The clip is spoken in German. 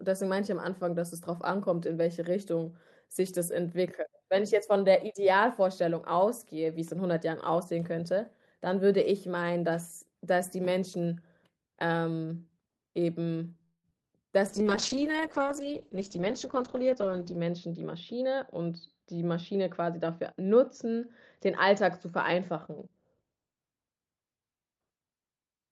deswegen meinte ich am Anfang, dass es darauf ankommt, in welche Richtung sich das entwickelt. Wenn ich jetzt von der Idealvorstellung ausgehe, wie es in hundert Jahren aussehen könnte, dann würde ich meinen, dass, dass die Menschen ähm, eben, dass die Maschine quasi nicht die Menschen kontrolliert, sondern die Menschen die Maschine und die Maschine quasi dafür nutzen, den Alltag zu vereinfachen.